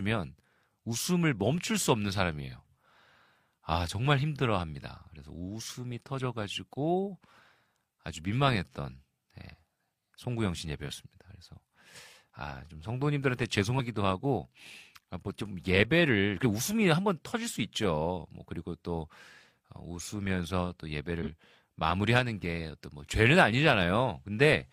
터지면 웃음을 멈출 수 없는 사람이에요. 아, 정말 힘들어 합니다. 그래서 웃음이 터져가지고 아주 민망했던 네, 송구영 신 예배였습니다. 그래서 아, 좀 성도님들한테 죄송하기도 하고 아, 뭐 좀 예배를 그래 웃음이 한번 터질 수 있죠. 뭐 그리고 또 어, 웃으면서 또 예배를 마무리하는 게 어떤 뭐 죄는 아니잖아요. 근데